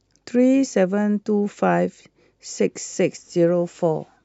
three seven two five six six zero four